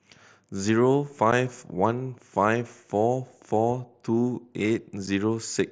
zero five one five four four two eight zero six